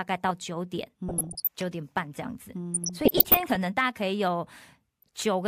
概到九点，嗯，九点半这样子，嗯，所以一天可能大家可以有九个